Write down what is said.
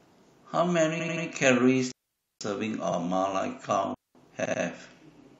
How Many Calories Serving of Ma Lai Gao Have